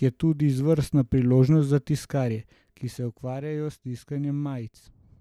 je tudi izvrstna priložnost za tiskarje, ki se ukvarjajo s tiskanjem majic.